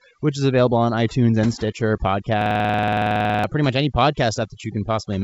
which is available on iTunes and Stitcher, podcast pretty much any podcast app that you can possibly